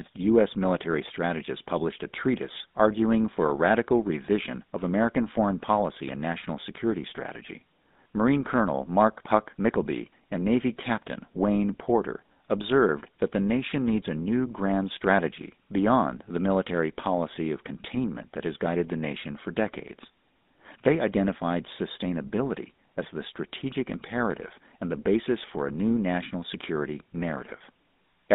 U.S. military strategists published a treatise arguing for a radical revision of American foreign policy and national security strategy. Marine Colonel Mark Puck Mykleby and Navy Captain Wayne Porter observed that the nation needs a new grand strategy beyond the military policy of containment that has guided the nation for decades. They identified sustainability as the strategic imperative and the basis for a new national security narrative. At